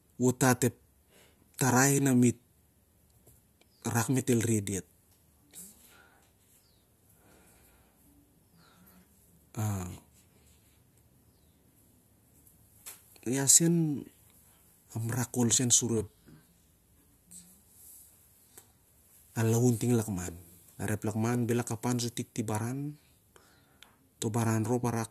wot tat ep tarai na me't drak me't el wot tat dit. Ah! Ia sen arak khol sen sur al laum ting lakan lar ep lakman bel akapan sur tik tih baran-rop akak